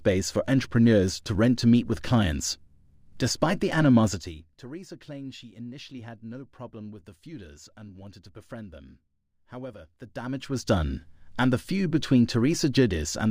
space for entrepreneurs to rent to meet with clients. Despite the animosity, Teresa claimed she initially had no problem with the Fudas and wanted to befriend them. However, the damage was done, and the feud between Teresa Giudice and